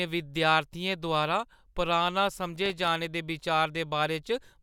विद्यार्थियें द्वारा पराना समझे जाने दे बिचार दे बारे च